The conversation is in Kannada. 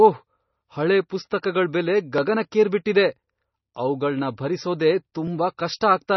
ಓಹ್! ಹಳೆ ಪುಸ್ತಕಗಳ್ ಬೆಲೆ ಗಗನಕ್ಕೇರ್ಬಿಟಿದೆ. ಅವ್ಗಳ್ನ ಭರಿಸೋದೇ ತುಂಬಾ ಕಷ್ಟ ಆಗ್ತಾ